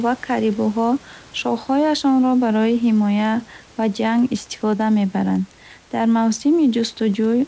ва карибуҳо шохҳояшонро барои ҳимоя ва ҷанг истифода мебаранд. Дар мавсими ҷустуҷӯй,